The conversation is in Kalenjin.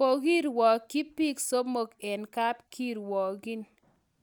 Kokirwokyi biik somok eng kap kirgokiin